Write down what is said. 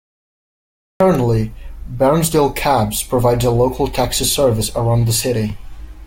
Currently, Bairnsdale Cabs provides a local taxi service around the city.